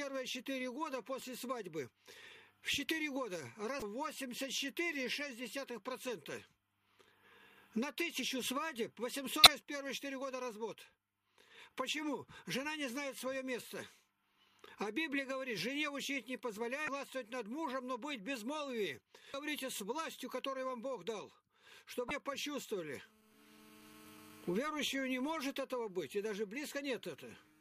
первые 4 года после свадьбы. В 4 года разводов 84,6%. На тысячу свадеб 846 первые 4 года развод. Почему? Жена не знает свое место. А Библия говорит, жене учить не позволяю, властвовать над мужем, но быть безмолвие. говорите с властью, которую вам Бог дал, чтобы они почувствовали. У верующего не может этого быть, и даже близко нет этого.